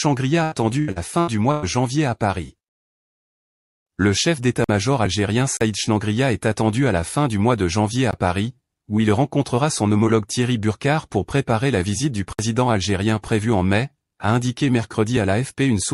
Changria attendu à la fin du mois de janvier à Paris. Le chef d'état-major algérien Saïd Shangria est attendu à la fin du mois de janvier à Paris, où il rencontrera son homologue Thierry Burkhardt pour préparer la visite du président algérien prévue en mai, a indiqué mercredi à l'AFP une